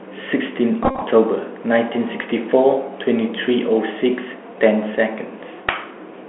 sixteen October nineteen sixty four twenty three O six ten seconds